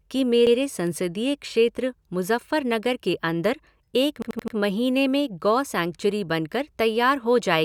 कि मेरे संसदीय क्षेत्र मुज़फ़्फ़रनगर के अंदर एक महीने में गौ सैंचुरी बनकर तैयार हो